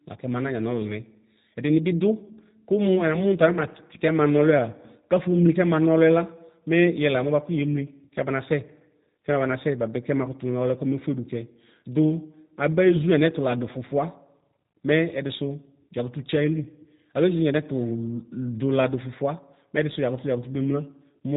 kɛ mana yanɔlʋnɛ ɛdini bi dʋ kʋmʋ amʋ nʋ tanama titi kɛma ɔlʋɛ kafomli kɛmana ɔlʋɛla mɛyɛ layamʋ alɛ bʋakʋ yemli kɛbanasɛ kɛbanasɛ bʋapɛ kɛ makʋtʋ nɔlʋɛ kɔme fʋɛdʋ kɛ dʋ abezʋ yanɛtʋ ladʋ fʋfʋa mɛ ɛdisʋ yakʋtʋ bemla mʋ